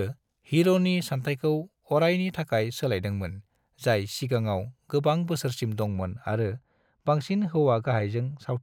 हिर'नि सानथायखौ अरायनि थाखाय सोलायदोंमोन जाय सिगांआव गोबां बोसोरसिम दंमोन आरो बांसिन हौवा गाहायजों